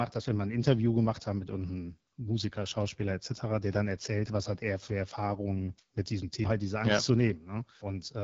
gemacht, dass wir mal ein Interview gemacht haben mit unten Musiker, Schauspieler etc., der dann erzählt, was hat er für Erfahrungen mit diesem Thema, halt diese Angst ja. zu nehmen. Ne? Und äh,